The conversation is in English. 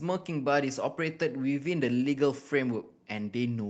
smirking buddies operate within the legal framework and they know